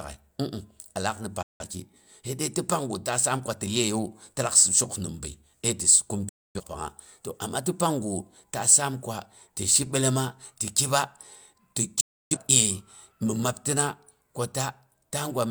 laaghai mh mh alak ni pasarki hai dai to pang guh ta sam ku ti leyewu ti lak shok nimbai ai te kum pangha. To amma ti pang gu ta sam kwa ti shi ɓellema ti kibba ti ai mhi mabtina ko ta ta gwa